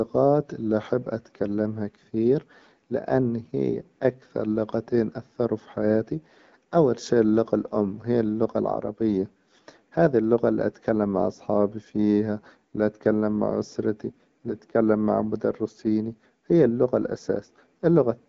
اللغات إللي أحب أتكلمها كثير لأن هي أكثر لغتين أثروا في حياتي، أول شي اللغة الأم هي اللغة العربية هذي اللغة إللي أتكلم مع أصحابي فيها، إللي أتكلم مع أسرتي، إللي أتكلم مع مدرسيني هي اللغة الأساس، اللغة